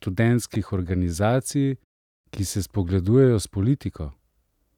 študentskih organizacij, ki se spogledujejo s politiko?